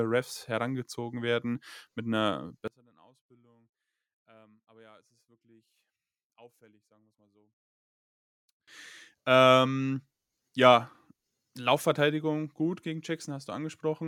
Refs herangezogen werden mit einer besseren Ausbildung. Ähm, aber ja, es ist wirklich auffällig, sagen wir es mal so. Ähm, ja, Laufverteidigung gut gegen Jackson, hast du angesprochen.